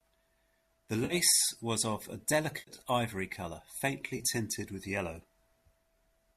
The lace was of a delicate ivory color, faintly tinted with yellow.